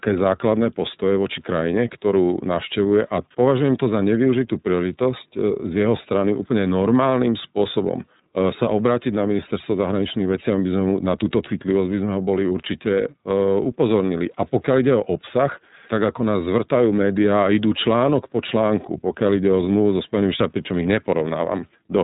základné postoje voči krajine, ktorú navštevuje a považujem to za nevyužitú príležitosť e, z jeho strany úplne normálnym spôsobom E, sa obrátiť na ministerstvo zahraničných vecí, aby sme mu, na túto citlivosť by sme ho boli určite e, upozornili. A pokiaľ ide o obsah, tak ako nás zvrtajú médiá a idú článok po článku, pokiaľ ide o zmluvu so Spojenými štátmi, pričom ich neporovnávam,